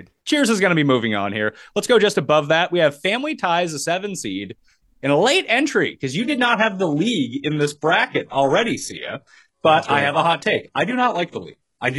Cheers is going to be moving on here. Let's go just above that. We have Family Ties, a seven seed, and a late entry because you did not have the league in this bracket already, Sia. But right. I have a hot take. I do not like the league. I do